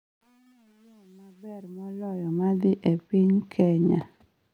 Ang�o ma yo maber moloyo ma dhi e piny Kenya?